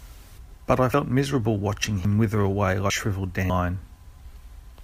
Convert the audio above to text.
But I felt miserable watching him wither away like shriveled dandelion.